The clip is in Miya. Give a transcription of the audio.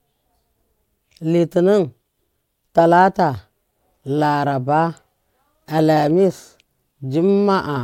Litimin, talata, laraba, alamis, jumma’a,